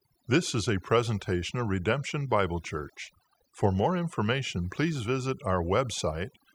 This is a presentation of Redemption Bible Church. For more information, please visit our website